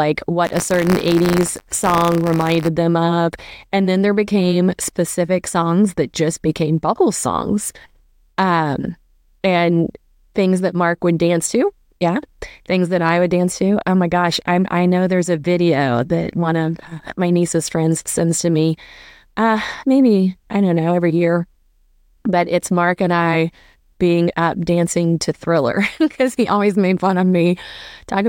like what a certain 80s song reminded them of and then there became specific songs that just became bubble songs um, and things that mark would dance to yeah things that i would dance to oh my gosh I'm, i know there's a video that one of my niece's friends sends to me uh, maybe i don't know every year but it's mark and i being up dancing to Thriller because he always made fun of me. Talk